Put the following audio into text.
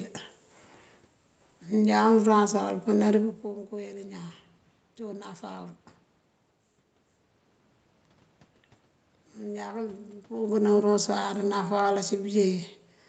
Unjáwunk urazuwar apënari pëëmpunk uweel iñaan, cíwun unáfá uwël. Unjáaţ kowí pëëmpuna urazuwar náfá wí ací bëëbeen.